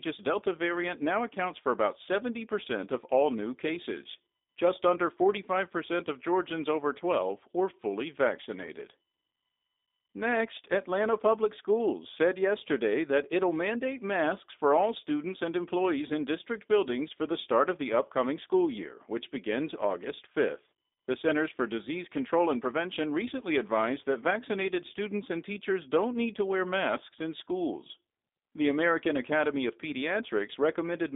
Delta variant now accounts for about 70% of all new cases. Just under 45% of Georgians over 12 were fully vaccinated. Next, Atlanta Public Schools said yesterday that it'll mandate masks for all students and employees in district buildings for the start of the upcoming school year, which begins August 5th. The Centers for Disease Control and Prevention recently advised that vaccinated students and teachers don't need to wear masks in schools. The American Academy of Pediatrics recommended